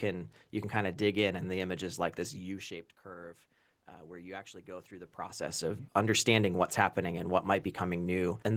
can you can kind of dig in, and the image is like this U-shaped curve uh, where you actually go through the process of understanding what's happening and what might be coming new. And